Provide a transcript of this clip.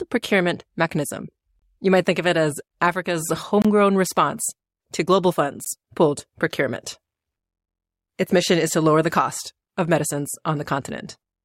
procurement mechanism. You might think of it as Africa's homegrown response to global funds pooled procurement. Its mission is to lower the cost of medicines on the continent.